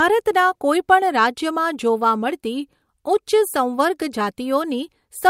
ભારતના કોઈ પણ રાજ્યમાં જોવા મળતી ઉચ્ચ સંવર્ગ જાતિઓની